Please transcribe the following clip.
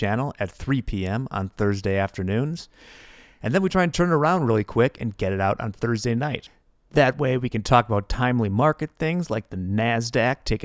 channel at 3 p.m. on Thursday afternoons. And then we try and turn it around really quick and get it out on Thursday night. That way, we can talk about timely market things like the NASDAQ taking